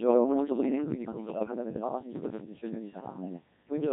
molto meno di quanto avrebbe fatto in condizioni sane, poi tornò